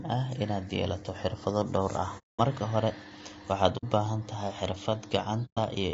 ah inaad yeelato xirfado dhowr ah. Marka hore, waxaad baahan tahay xirfad gacanta iyo